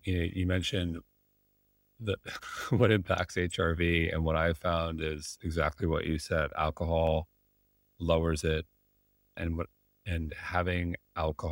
You, know, you mentioned the, what impacts HRV and what I found is exactly what you said. Alcohol lowers it, and what and having alcohol,